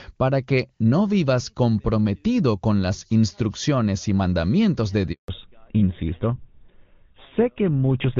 para que no vivas comprometido con las instrucciones y mandamientos de Dios. Insisto, sé que muchos de